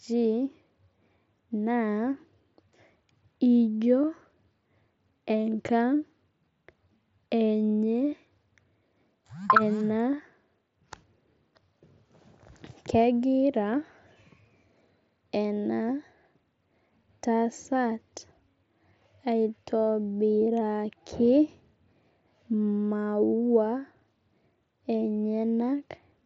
naa ijo enkang enye ena. Kegira enatasat aitobiraki maua enyanak